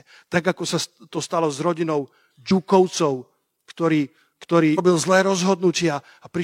tak ako sa to stalo s rodinou Džukovcov, ktorý, ktorý urobil zlé rozhodnutia a